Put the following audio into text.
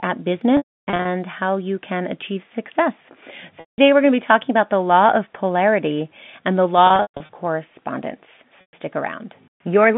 at business and how you can achieve success. So, today we're going to be talking about the law of polarity and the law of correspondence. So, stick around. You're